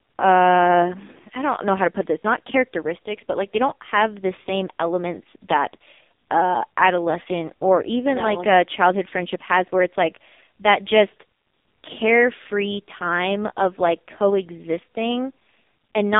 uh I don't know how to put this, not characteristics, but like they don't have the same elements that uh adolescent or even no. like a childhood friendship has where it's like that just carefree time of like coexisting and